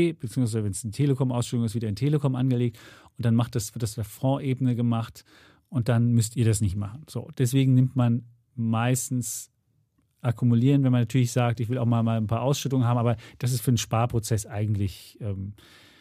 beziehungsweise wenn es eine Telekom-Ausschüttung ist, wieder in Telekom angelegt. Und dann macht das, wird das auf Fondsebene gemacht. Und dann müsst ihr das nicht machen. So, deswegen nimmt man meistens akkumulieren, wenn man natürlich sagt, ich will auch mal, mal ein paar Ausschüttungen haben, aber das ist für einen Sparprozess eigentlich, ähm,